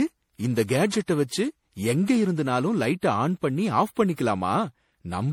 இந்த கேட்ஜட்ட வச்சு எங்க இருந்துனாலும் லைட்ட ஆன் பண்ணி ஆஃப் பண்ணிக்கலாமா?